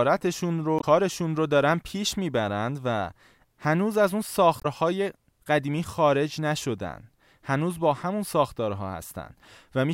تجارتشون رو کارشون رو دارن پیش میبرند و هنوز از اون ساختارهای قدیمی خارج نشدن هنوز با همون ساختارها هستن و